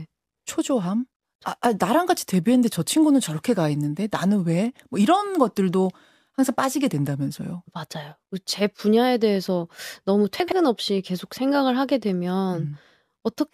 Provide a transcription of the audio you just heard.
초조함? 아, 아, 나랑 같이 데뷔했는데 저 친구는 저렇게 가 있는데 나는 왜? 뭐 이런 것들도 항상 빠지게 된다면서요. 맞아요. 그 제 분야에 대해서 너무 퇴근 없이 계속 생각을 하게 되면 음. 어떻게